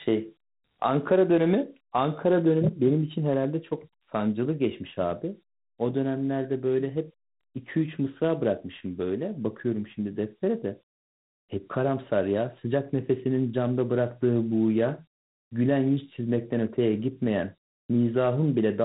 Şey Ankara dönemi Ankara dönemi benim için herhalde çok sancılı geçmiş abi. O dönemlerde böyle hep iki üç mısra bırakmışım böyle. Bakıyorum şimdi deftere de. Hep karamsar ya, sıcak nefesinin camda bıraktığı buğuya, gülen yüz çizmekten öteye gitmeyen, mizahım bile